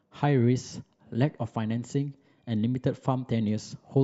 high risk lack of financing and limited farm tenures hold